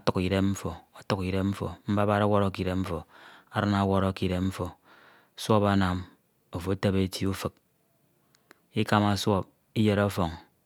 ọtuk idem mfo ọfuk idem mfo mbabad ọwọrọ ke idem mfo adin ọwọrọ kidem mfo suọp anam ofo etebe eti ufik. Ekama suọp eyed